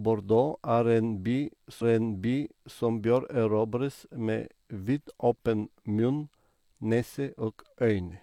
Bordeaux er en by som bør erobres med vidåpen munn, nese og øyne.